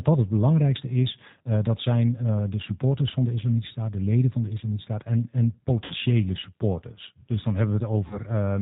dat het belangrijkste is, eh, dat zijn eh, de supporters van de Islamitische Staat, de leden van de Islamitische Staat en, en potentiële supporters. Dus dan hebben we het over eh,